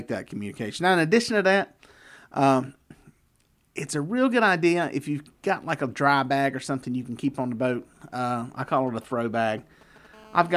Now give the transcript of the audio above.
that communication. Now, in addition to that, um, it's a real good idea if you've got like a dry bag or something you can keep on the boat. Uh, I call it a throw bag. I've